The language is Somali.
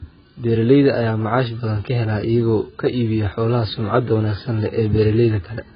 Beeralayda ayaa macaash badan ka hela iyaga oo ka iibiya xoolaha sumcadda wanaagsan leh ee beeralayda kale.